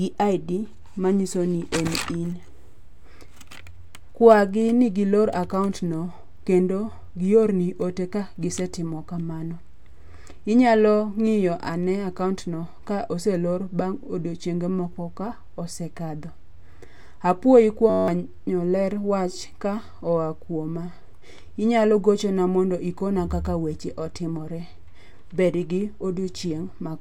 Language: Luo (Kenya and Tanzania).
gi ID manyiso ni en in, Kwagi ni gilor akaunt no kendo gi or ni ote ka gisetimo kamano, inyalo ng'iyo ane akaunt no ka oselor bang odiochienge moko ka osekalo, apoyi kuom manyo ler wach koa kuoma ,inyalo gochona mondo ikona kaka weche otimore, bed gi odiochieng